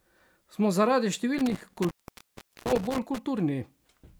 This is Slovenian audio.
Smo zaradi številnih kulturni?